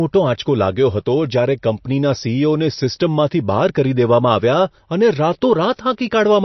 મોટો આંચકો લાગ્યો હતો જ્યારે કંપનીના સી.ઈ.ઓ.ને સિસ્ટમમાંથી બહાર કરી દેવામાં આવ્યા, અને રાતોરાત હાંકી કાઢવામાં